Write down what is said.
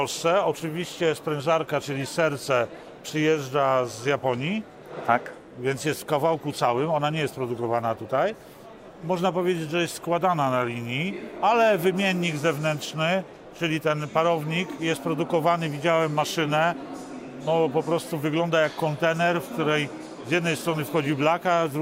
Polsce. Oczywiście sprężarka, czyli serce, przyjeżdża z Japonii. Tak. Więc jest w kawałku całym, ona nie jest produkowana tutaj. Można powiedzieć, że jest składana na linii, ale wymiennik zewnętrzny, czyli ten parownik, jest produkowany, widziałem maszynę, no, po prostu wygląda jak kontener, w której z jednej strony wchodzi blaka, z